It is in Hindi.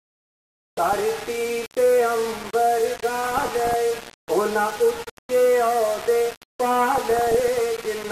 तर पीउ ते अम्बरगाले उन उचे